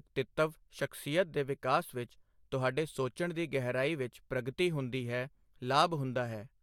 ਵਿਅਕਤਿੱਤਵ ਸ਼ਖ਼ਸੀਅਤ ਦੇ ਵਿਕਾਸ ਵਿੱਚ, ਤੁਹਾਡੇ ਸੋਚਣ ਦੀ ਗਹਿਰਾਈ ਵਿੱਚ ਪ੍ਰਗਤੀ ਹੁੰਦੀ ਹੈ, ਲਾਭ ਹੁੰਦਾ ਹੈ।